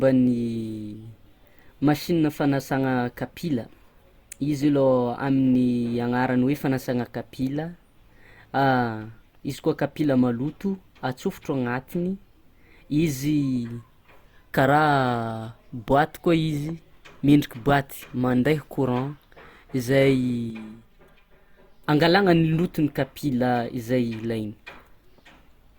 ny machina fanasana kapila izy alô amin' y agnarany hoe fanasana kazpila, izy koa kapila maloto atsofotro anatiny izy kara boaty koa izy mendriky boaty mande courant izay angalagna ny loton'ny kapila izay ilaigny.